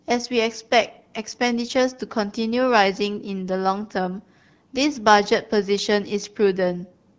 as we expect expenditures to continue rising in the long term this budget position is prudent